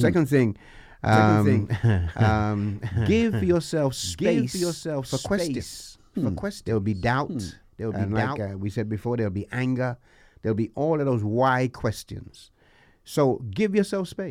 second thing, um, give yourself space for questions. Hmm. There will be doubt. And like uh, we said before, there'll be anger. There'll be all of those why questions. So give yourself space.